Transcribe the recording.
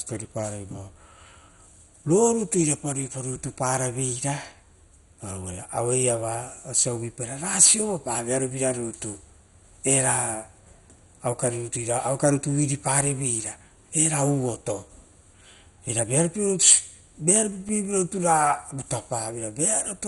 siposipo parovao ro rutu irapa siposipa papeira auiava osia rasovopa vearopievira rutu, era aue kare rutu uiriparevera era uuoto era vearopievira rutu ra vutapaveira, oaia vearo